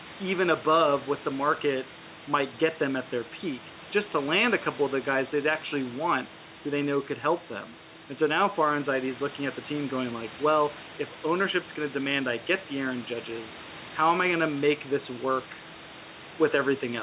even above what the market might get them at their peak just to land a couple of the guys they'd actually want who they know could help them. And so now Farhan Zaidi is looking at the team going like, well, if ownership's going to demand I get the Aaron Judges, how am I going to make this work with everything